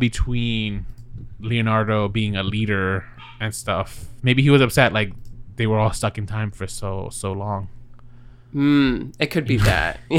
between Leonardo being a leader and stuff. Maybe he was upset like they were all stuck in time for so so long. Hmm, it could be that.